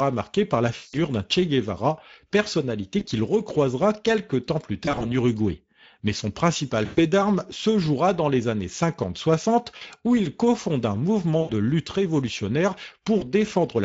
marqué par la figure d'un Che Guevara, personnalité qu'il recroisera quelques temps plus tard en Uruguay. Mais son principal fait d'armes se jouera dans les années 50-60 où il cofonde un mouvement de lutte révolutionnaire pour défendre